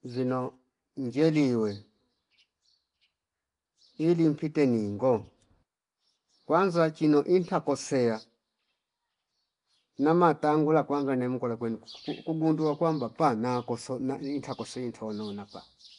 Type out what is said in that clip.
vino njeliwe ili mpite ningo kwanza chino inta kosea namatangula kwanza nemkola kwene ku- kugundua kwamba pana koso na niinta kosi ntono napa